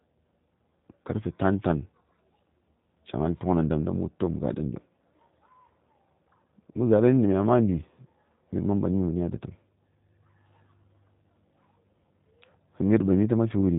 karfe tantan cəŋalne toknandam a ngalai, migha maghənɗi, sai mə manslə:ri a datəm. Ɗaŋ mə:r mani ta mafi wuri?